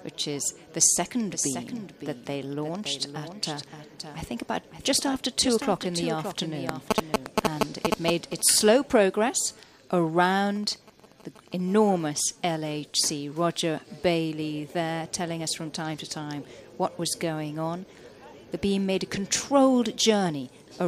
which is the second beam that they launched at, uh, I think, about just after two o'clock in the afternoon. And it made its slow progress around the enormous LHC. Roger Bailey there telling us from time to time what was going on. The beam made a controlled journey